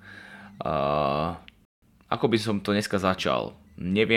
Uh, ako by som to dneska začal? Neviem